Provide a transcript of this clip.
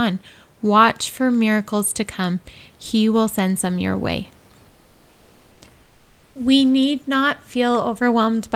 on. Watch for miracles to come. He will send some your way. We need not feel overwhelmed